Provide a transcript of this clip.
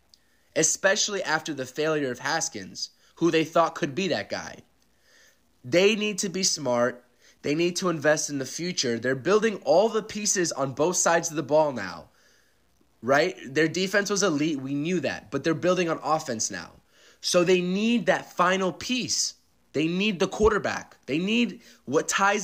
especially after the failure of Haskins, who they thought could be that guy. They need to be smart they need to invest in the future. They're building all the pieces on both sides of the ball now, right? Their defense was elite. We knew that, but they're building on offense now. So they need that final piece. They need the quarterback. They need what ties